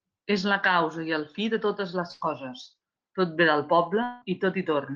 És la causa i el fi de totes les coses; tot ve del poble i tot hi torna.